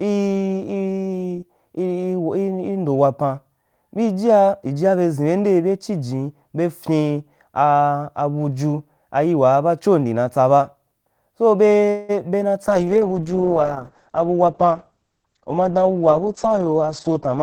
i-i-i-i ndo wapan rijia jijia be ʒen bende be chijan be fyin aa a buju ayii waa bacho ndi na tsa ɓa so be be na tsanyi be bu ju wa abu wapan amadan wuwa ku tsau yo aso fanna